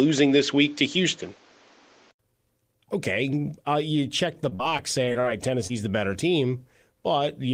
losing this week to Houston. Okay, uh, you check the box saying, all right, Tennessee's the better team, but you